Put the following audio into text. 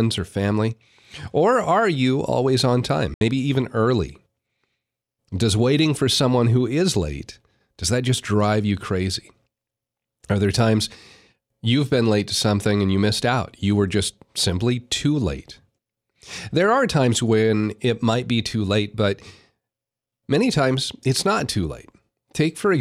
or family. Or are you always on time, maybe even early? Does waiting for someone who is late, does that just drive you crazy? Are there times you've been late to something and you missed out? You were just simply too late. There are times when it might be too late, but many times it's not too late. Take, for